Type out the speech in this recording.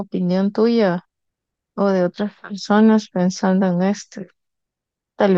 opinión tuya o de otras personas pensando en esto. Tal